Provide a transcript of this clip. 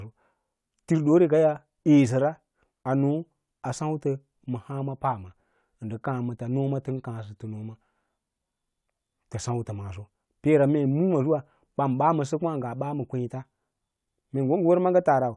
tirdookeya eesəra a noo asǎutə ma hǎǎma paama ən kǎǎməta nooma tən kǎǎsə tə nooma, tə sǎutə maaso peera meen muumaɗuwa ɓan ɓaa ma səkwǎǎ nga ɓaa ma kwěěta mee ngə wo ngə wər rau